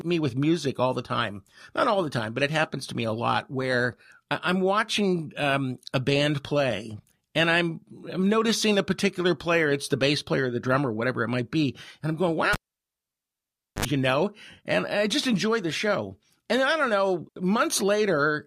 me with music all the time. Not all the time, but it happens to me a lot where I'm watching um, a band play and I'm, I'm noticing a particular player. It's the bass player, the drummer, whatever it might be. And I'm going, wow, you know? And I just enjoy the show. And I don't know, months later,